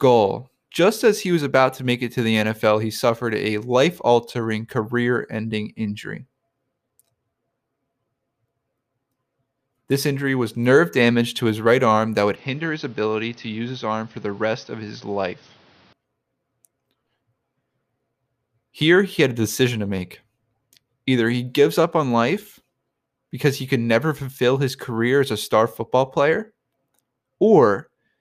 goal, just as he was about to make it to the NFL, he suffered a life altering, career ending injury. This injury was nerve damage to his right arm that would hinder his ability to use his arm for the rest of his life. Here, he had a decision to make. Either he gives up on life because he could never fulfill his career as a star football player, or